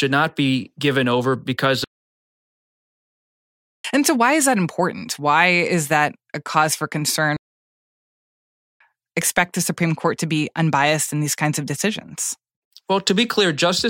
should not be given over because And so, why is that important? Why is that a cause for concern expect the Supreme Court to be unbiased in these kinds of decisions? Well, to be clear, Justice